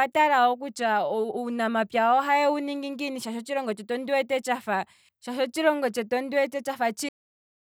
katala wo kutya, uunamapya wawo ohaye wuningi naana ngiini shaashi otshilongo tshetu ondi wete tshafa tshili konima,